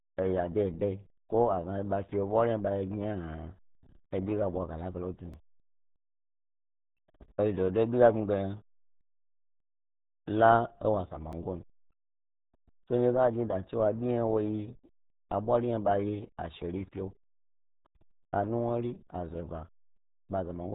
eya, de edayi a gna a fi ebwari lo gne, ebi ga bwa gala gelo dun. Eri dodo do ebi ga gni ge yna wa zamagoyi ba bwayi ge lodun, ndye he go dye, dye abwari hne bagi asheri fi, anuwnari, azeba, ɓa a zamago